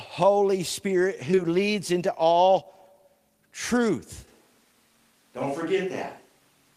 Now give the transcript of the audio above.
Holy Spirit who leads into all truth. Don't forget that.